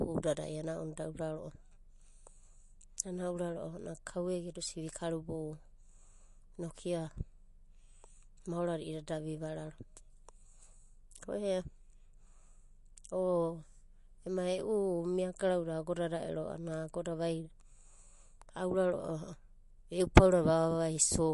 boudadai ounanai da aura ro'ava. Nana aura ro'ava a'ana kau egeda osi vikarubou inoku ia maorada i'ida da isa vararo ko ea ema e'u miagararuda agodada ero aura ro'ava e'u paurada